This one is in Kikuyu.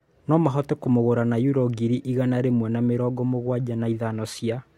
No mahote kũmũgũra na yuro ngiri igana rĩmwe na mĩrongo mũgwanja na ithano cia